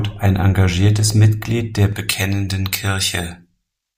ein engagiertes Mitglied der Bekennenden Kirche.